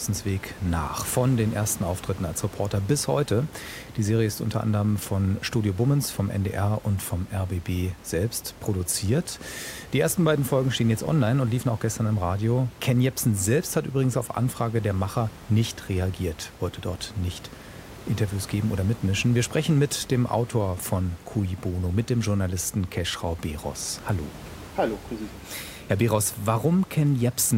Jepsens Weg nach. Von den ersten Auftritten als Reporter bis heute. Die Serie ist unter anderem von Studio Bummens, vom NDR und vom RBB selbst produziert. Die ersten beiden Folgen stehen jetzt online und liefen auch gestern im Radio. Ken Jepsen selbst hat übrigens auf Anfrage der Macher nicht reagiert, wollte dort nicht Interviews geben oder mitmischen. Wir sprechen mit dem Autor von Cui Bono, mit dem Journalisten Keschrau Beros. Hallo. Hallo, grüße Sie. Herr Beros, warum Ken Jepsen?